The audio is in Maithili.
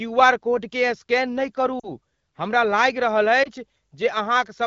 क्यूआर कोडकेँ स्कैन नहि करू। हमरा लागि रहल अछि जे अहाँक